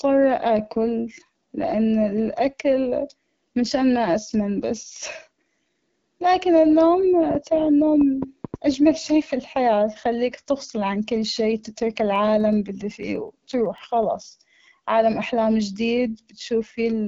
مضطرة أكل ، لأن الأكل نشان ما اسمن بس، لكن النوم ترى النوم أجمل شى فى الحياة ، تخليك تفصل عن كل شى تترك العالم باللى فى وتروح خلاص، عالم أحلام جديد بتشوف فيه ال